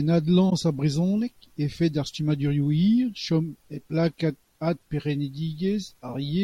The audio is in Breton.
en adlañs ar brezhoneg (efed ar stummadurioù hir, chom hep lakaat adperc'hennidigezh ar